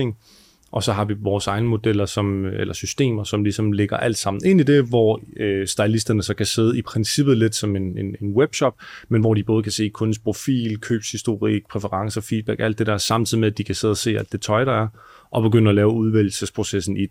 ting, og så har vi vores egne modeller som, eller systemer, som ligesom lægger alt sammen ind i det, hvor øh, stylisterne så kan sidde i princippet lidt som en, en, en webshop, men hvor de både kan se kundens profil, købshistorik, præferencer, feedback, alt det der, samtidig med, at de kan sidde og se alt det tøj, der er, og begynde at lave udvælgelsesprocessen i